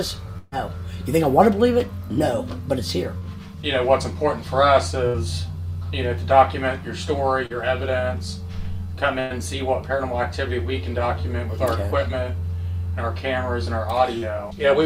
this? No. You think I want to believe it? No, but it's here. You know, what's important for us is you know, to document your story, your evidence, come in, see what paranormal activity we can document with our equipment and our cameras and our audio. Yeah, we've